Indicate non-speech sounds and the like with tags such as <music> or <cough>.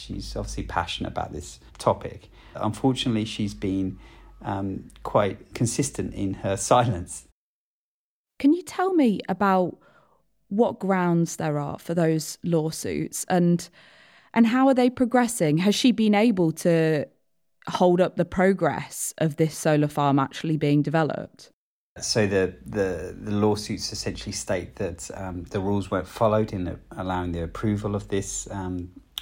She's obviously passionate about this topic. Unfortunately, she's been um, quite consistent in her <laughs> silence. Can you tell me about what grounds there are for those lawsuits and and how are they progressing? Has she been able to hold up the progress of this solar farm actually being developed? So the, the, the lawsuits essentially state that um, the rules weren't followed in allowing the approval of this um,